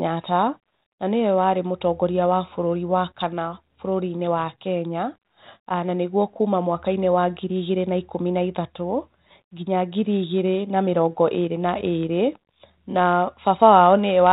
Kenyatta, na nĩwe warĩ mũtũngoria wa bũrũri wa Kanna bũrũrinĩ wa Kenya, na nĩguo kuma mwaka-inĩ wa ngiri igĩrĩ na ikũmi na ithatũ nginya ngiri igĩrĩ na mĩrongo ĩrĩ na ĩrĩ, na baba wao nĩwe